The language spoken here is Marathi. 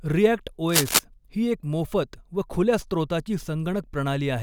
रिॲक्ट ओएस ही एक मोफत व खुल्या स्रोताची संगणक प्रणाली